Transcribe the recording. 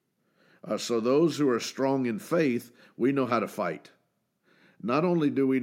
Uh, so, those who are strong in faith, we know how to fight. Not only do we